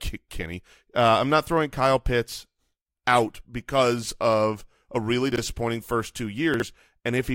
Kenny, uh, I'm not throwing Kyle Pitts out because of a really disappointing first two years. And if he